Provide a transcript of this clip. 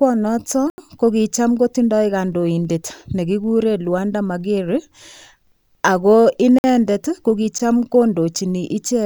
kokwonoto ko kokicham kotindoi kandoindet nekikuren Lwanda Magere ako inendet ko kicham kondochini